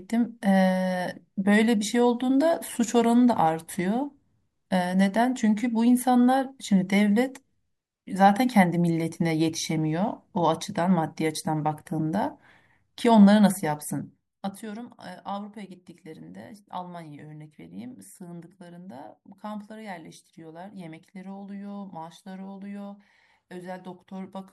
Ee, böyle bir şey olduğunda suç oranı da artıyor. Ee, neden? Çünkü bu insanlar şimdi devlet zaten kendi milletine yetişemiyor o açıdan maddi açıdan baktığında ki onları nasıl yapsın? Atıyorum e, Avrupa'ya gittiklerinde işte Almanya'ya örnek vereyim sığındıklarında kamplara yerleştiriyorlar yemekleri oluyor maaşları oluyor Özel doktor